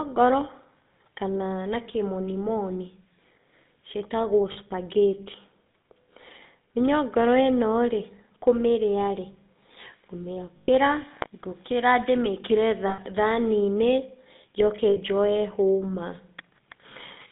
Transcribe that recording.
mĩnyongoro, kana na kĩmonimoni ciĩtagwo Superget. Mĩnyongoro ĩno rĩ kũmĩrĩa rĩ, ngũmĩkĩra, ngũkĩra ndĩmĩkĩre thani-inĩ njoke njoe hũma.